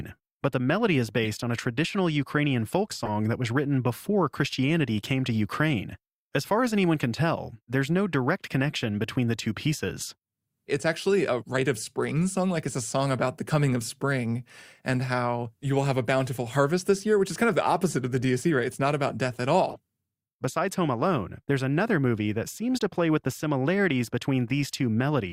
but the melody is based on a traditional Ukrainian folk song that was written before Christianity came to Ukraine. As far as anyone can tell, there's no direct connection between the two pieces. It's actually a rite of spring song. Like it's a song about the coming of spring and how you will have a bountiful harvest this year, which is kind of the opposite of the Dies Irae, right? It's not about death at all. Besides Home Alone, there's another movie that seems to play with the similarities between these two melodies.